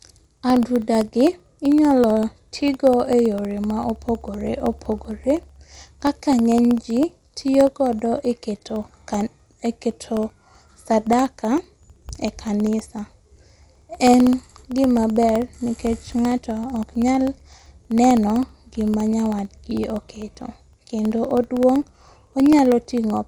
Adudagi inyalo tii go e yore maopogore opogore kaka ng'eny ji tiyo godo e keto sadaka e kanisa. En gima ber nikech ng'ato oknyal neno gima nyawadgi oketo, kendo oduong' onyalo ting'o